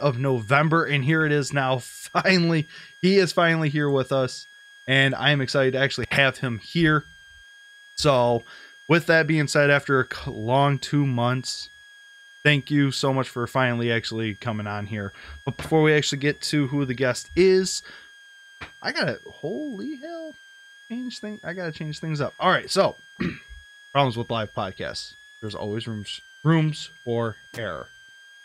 of November, and here it is now. Finally, he is finally here with us, and I am excited to actually have him here. So, with that being said, after a long two months, thank you so much for finally actually coming on here. But before we actually get to who the guest is, I gotta holy hell change thing. I gotta change things up. All right, so problems with live podcasts there's always rooms rooms for error